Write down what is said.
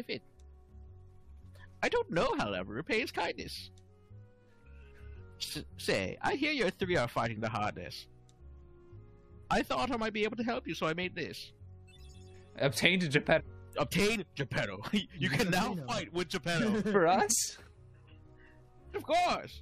in. I don't know, however, repay his kindness. S say, I hear your three are fighting the hardest. I thought I might be able to help you, so I made this. Obtained a Geppetto obtain Geppetto. you can now fight with Geppetto. For us? of course,